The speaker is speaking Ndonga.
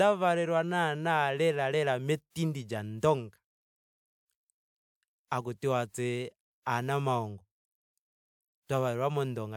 valelwa naana lela lela metindi lya ondonga. Haku tiwa tse aanamayongo. Twa valelwa mondonga